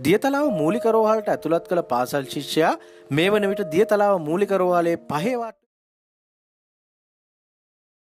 දියතලාව මූලිකරෝහලට ඇතුළත් කළ පාසල් ශිෂ්‍යයා මේ වන විට දියතලාව මූලිකරෝහලේ පහේවාට්ටුව ප්‍රතිකාර ලබනවා. මේ පිළිබඳව පාසල් සිස්වාගේ